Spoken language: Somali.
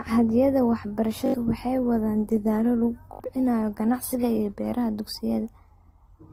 Machadyada waxbarashadu waxa ay wadaan dedaallo lagu kobcinayo ganacsiga iyo beeraha ee dugsiyada.